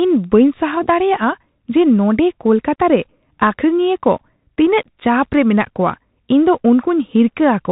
ᱤᱧ ᱵᱟᱹᱧ ᱥᱟᱦᱟᱣ ᱫᱟᱲᱮᱭᱟᱜᱼᱟ ᱡᱮ ᱱᱚᱸᱰᱮ ᱠᱳᱞᱠᱟᱛᱟᱨᱮ ᱟᱹᱠᱷᱤᱨᱤᱧᱤᱭᱟᱹ ᱠᱚ ᱛᱤᱱᱟᱹ ᱪᱟᱯ ᱨᱮ ᱢᱮᱱᱟᱜ ᱠᱚᱣᱟ ᱾ ᱤᱧᱫᱚ ᱩᱱᱠᱩᱧ ᱦᱤᱨᱠᱟᱹ ᱟᱠᱚᱣᱟ